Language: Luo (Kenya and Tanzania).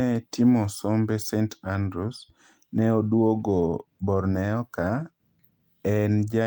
ne timo sombe St.Andrews, ne oduogo Borneoka en ja